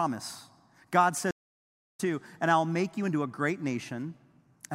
promise. God says 2 And I'll make you into a great nation, and